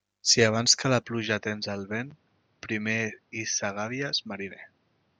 Si abans que la pluja tens el vent, primer hissa gàbies, mariner.